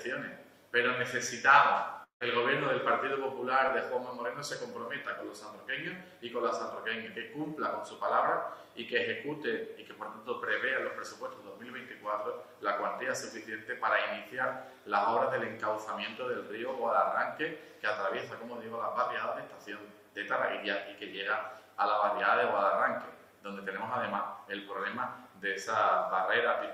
pero necesitamos el gobierno del Partido Popular de Juanma Moreno se comprometa con los androqueños y con las androqueñas, que cumpla con su palabra y que ejecute y que por tanto prevea en los presupuestos 2024 la cuantía suficiente para iniciar las obras del encauzamiento del río Guadarranque que atraviesa, como digo, las barriadas de estación de Taraguilla y que llega a la barriada de Guadarranque, donde tenemos además el problema de esa barrera tipo